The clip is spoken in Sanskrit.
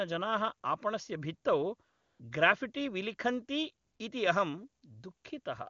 जनाः आपणस्य भित्तौ ग्राफ़िट्टि विलिखन्ति इति अहं दुःखितः